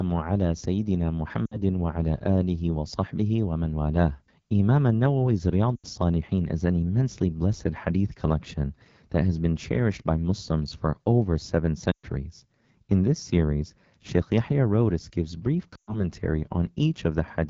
على سيدنا محمد وعلى آله وصحبه ومن والاه. Imam al-Nawawi's Riyad al-Salihin is an immensely blessed hadith collection that has been cherished by Muslims for over seven centuries. In this series, Sheikh Yahya Rhodus gives brief commentary on each of the